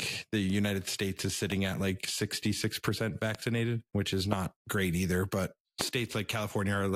think the United States is sitting at like 66% vaccinated, which is not great either, but states like California are